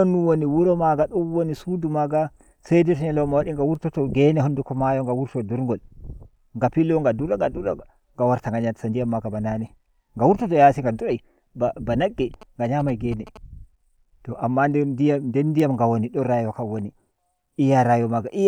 womi wuro ma ga don woni sudu ma ga se dai to nyalauma waɗi nga wurtoto gene honduko mayo nga wurtodur ngol nga. filo nga dura nga dura nga warta nga nasta nduyam mag aba na ne nga wurtoto yasi kam nga durai ba- ba nagge nga nyami gene to amma nder ndiyam nga woni don rayuwa kam woni iya rayuwa maga iya